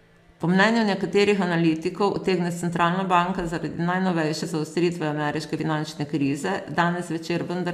Po mnenju nekaterih analitikov utegne centralna banka zaradi najnovejše zaostritve ameriške finančne krize danes zvečer vendarle